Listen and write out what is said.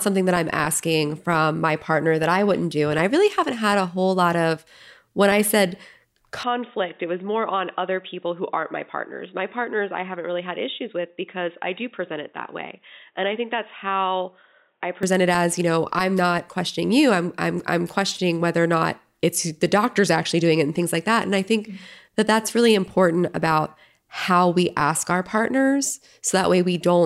something that I'm asking from my partner that I wouldn't do. And I really haven't had a whole lot of when I said conflict, it was more on other people who aren't my partners. My partners I haven't really had issues with because I do present it that way. And I think that's how I present it as, you know, I'm not questioning you. I'm I'm I'm questioning whether or not it's the doctors actually doing it and things like that. And I think that that's really important about how we ask our partners so that way we don't